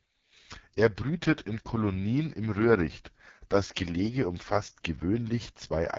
Er brütet in Kolonien im Röhricht, das Gelege umfasst gewöhnlich zwei